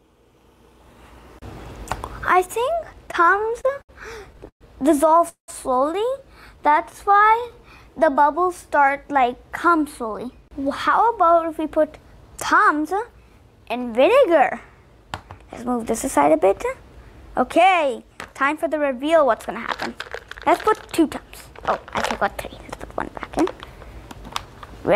I think Tums dissolve slowly. That's why the bubbles start like come slowly. How about if we put Tums and vinegar. Let's move this aside a bit. Okay, time for the reveal what's gonna happen. Let's put two times. Oh, I forgot three. Let's put one back in.